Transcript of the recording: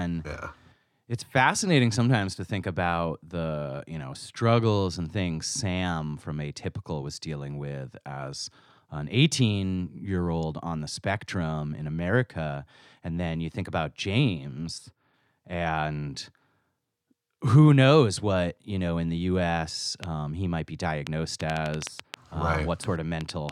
Yeah it's fascinating sometimes to think about the you know struggles and things Sam from Atypical was dealing with as an 18 year old on the spectrum in America, and then you think about James and who knows what you know in the U.S. Um, he might be diagnosed as uh, right. what sort of mental